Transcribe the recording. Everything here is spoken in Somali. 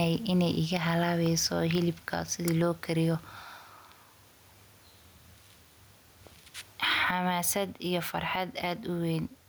in ay igahalabeyso hileebka sidi lokariyo xamasad iyo farxad ad uweyn,